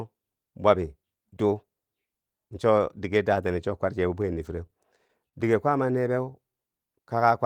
bwabi, duu, cho dige datene cho kwarche bibwe niifireu. Dige kwaama neebeu, kaka